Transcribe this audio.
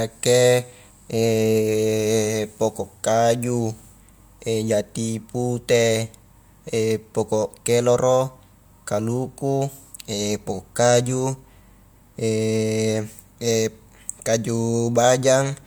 nakke, poko' kaju, jati pute, poko' keloro, kaluku poko' kaju kaju bajang,